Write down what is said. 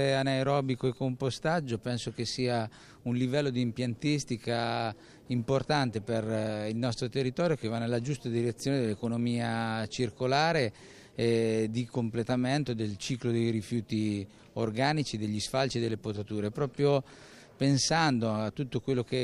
anaerobico e compostaggio penso che sia un livello di impiantistica importante per eh, il nostro territorio che va nella giusta direzione dell'economia circolare e di completamento del ciclo dei rifiuti organici, degli sfalci e delle potature. Proprio pensando a tutto quello che è